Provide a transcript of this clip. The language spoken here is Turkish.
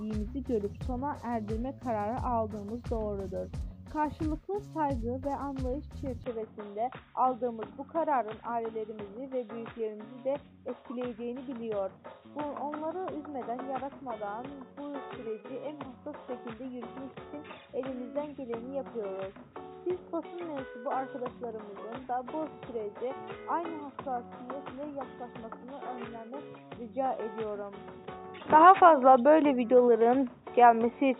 görüp sona erdirme kararı aldığımız doğrudur. Karşılıklı saygı ve anlayış çerçevesinde aldığımız bu kararın ailelerimizi ve büyüklerimizi de etkileyeceğini biliyor. Bu onları üzmeden, yaratmadan bu süreci en hassas şekilde yürütmek için elimizden geleni yapıyoruz. Siz basın mensubu arkadaşlarımızın da bu sürece aynı hassasiyetle yaklaşmasını önlemek rica ediyorum. Daha fazla böyle videoların gelmesi